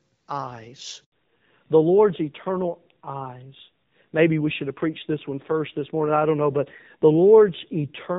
eyes the Lord's eternal eyes. Maybe we should have preached this one first this morning, I don't know, but the Lord's eternal